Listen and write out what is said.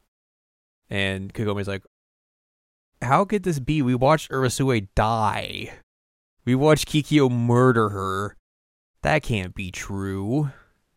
and Kagome's like, "How could this be? We watched Urasue die. We watched Kikyo murder her. That can't be true."